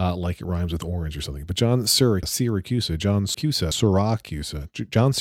uh, like it rhymes with orange or something. But John Siracusa, Siracusa, John Siracusa, John